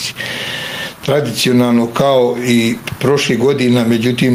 Tradicionalno kao i prošli godina, međutim,